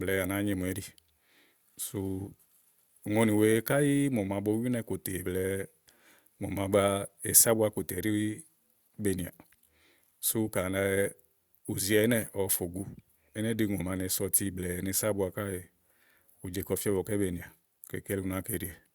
blɛ̀ɛ à nàáa nyo ìmo íɖì sú ùŋonì wèe, kayí mò ma bo wu ínɛ̀ kòtè blɛ̀ɛ mò ma ba ese ábua kòtè ɛɖí be niàà, sú kayi ni ù ziwɛ ɛnɛ́ɛ̀ ɔwɔ fò gu éné ɖi ùŋò màa se ɔti blɛ̀ɛ ùŋò ma ne se ábua káèè, ùú je kɔ fía ígbɔké be nìà kayi káyí elí ù nàáa kò íɖiwɛ